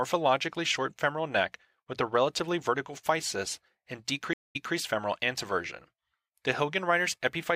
morphologically short femoral neck with a relatively vertical physis and decreased femoral anteversion. The Hilgenreiner's epiphyseal